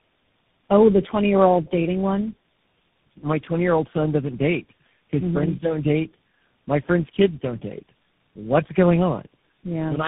Oh, the 20 year old dating one? My 20 year old son doesn't date. His mm-hmm. friends don't date. My friends' kids don't date. What's going on? Yeah. When I